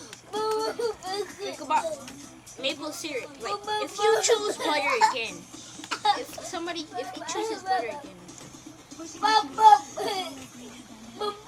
well, if you choose butter again, if somebody, if he chooses butter again,